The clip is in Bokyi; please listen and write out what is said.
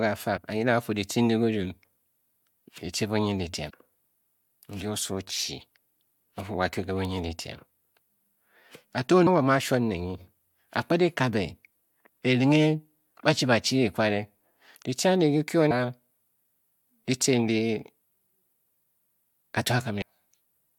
ka fa, a-nyid a fu ditce ndi kirun ditce bunyindyitiem ndi oso o-chi o fu wo a kyu ke bunyindyitiem ka to onef mu mu a shuon ne nyi. a-kped e-kabe erenghe ba chi ba-chi e kware ditce andi di kyu wa ditce ndi kato akamirishwa